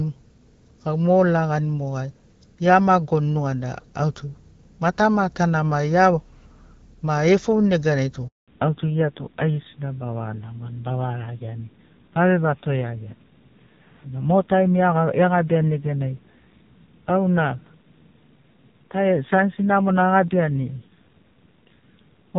mo lagani moga ia magoni nuganai au tu matamatana ma efouni neganai tu au tu gia tu aigesina bavaga namoani bavaga rageani ba vevato iagiani. Bena mo taim egabiani neganai auna sanisi namona agabiani